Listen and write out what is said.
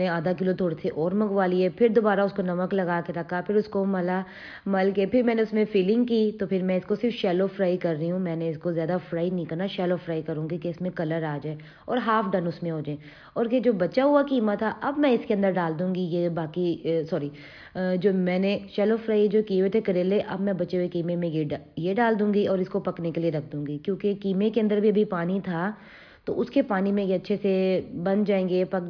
आधा किलो थोड़े से और मंगवा लिए फिर दोबारा उसको नमक लगा के रखा फिर उसको मला मल के फिर मैंने उसमें फिलिंग की तो फिर मैं इसको सिर्फ शैलो फ्राई कर रही हूँ मैंने इसको ज़्यादा फ्राई नहीं करना शैलो फ्राई करूँगी कि इसमें कलर आ जाए और हाफ़ डन उसमें हो जाए और कि जो बचा हुआ कीमा था अब मैं इसके अंदर डाल दूँगी ये बाकी सॉरी जो मैंने शैलो फ्राई जो किए हुए थे करेले अब मैं बचे हुए कीमे में ये ये डाल दूँगी और इसको पकने के लिए रख दूँगी क्योंकि कीमे के अंदर भी अभी पानी था तो उसके पानी में ये अच्छे से बन जाएंगे पक